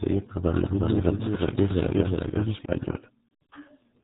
probablemente durante los saqueos de la Guerra civil española.